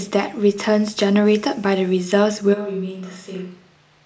that returns generated by the reserves will remain the same